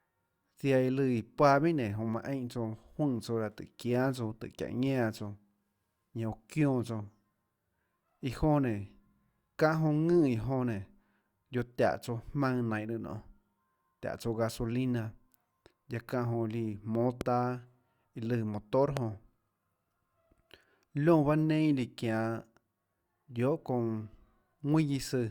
ziaã iã lùnã paâ minhà nénå éhã juøè tsouã tùhå çiánâ tsouã çiáhå ñánã tsouã ñanã uã çióã tsouã iã jonã nénå çáhã jonã ðønè iã jonã nénå guiohå táhå tsouã jmaønã nainhå lùã noê táhå tsouã gasolina guiaâ çáhã jonã líã jmóâ taâ iã lùã motor jonã liónã baâ neinâ iã lùã çianå guiohà çounã ðuinà guiâ søã.